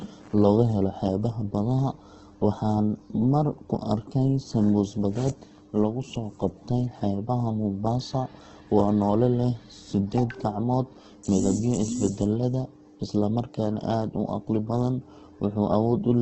looga helo xeebaha badaha. Waxaan mar ku arkay sanbuus badeed lagu soo qabtay xeebaha Mombasa. Waa noole leh siddeed gacmood, midabyo isbedbedela, isla markaana aad u caqli badan wuxuu awood u